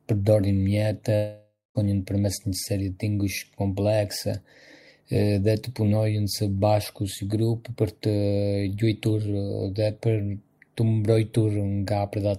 përdorin mjete, komunikojnë përmes një serie tingujsh kompleksë dhe të punojnë së bashku si grup për të gjuajtur dhe për t'u mbrojtur nga